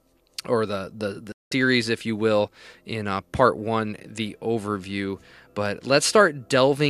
or the, the, the series, if you will, in uh, part one, the overview. But let's start delving